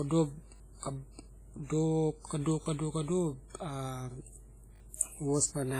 Kado, kado, kado a avos ma